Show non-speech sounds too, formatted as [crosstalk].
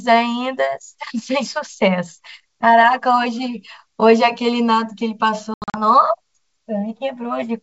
ainda [laughs] sem sucesso. Caraca, hoje, hoje aquele nado que ele passou lá, nossa, me quebrou de